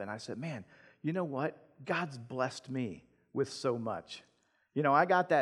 And I said, man, you know what? God's blessed me with so much. You know, I got that